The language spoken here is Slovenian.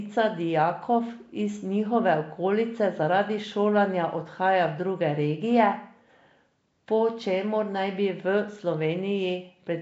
dijakov iz njihove okolice zaradi šolanja odhaja v druge regije, po čemer naj bi v Sloveniji